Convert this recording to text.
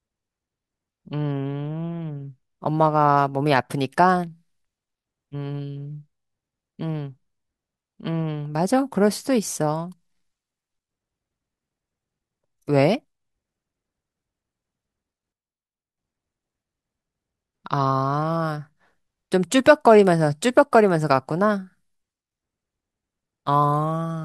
음, 엄마가 몸이 아프니까? 음, 음, 음, 맞아. 그럴 수도 있어. 왜? 아, 좀 쭈뼛거리면서, 쭈뼛거리면서 갔구나? 아,